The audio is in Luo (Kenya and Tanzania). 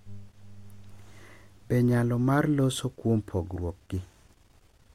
Be nyalo mar loso kuom pogruokgi .